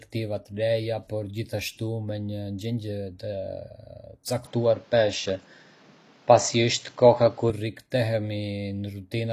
objektiva të reja, por gjithashtu me një ndjenjë të caktuar peshe, pasi është koha kur rikthehemi në rutinat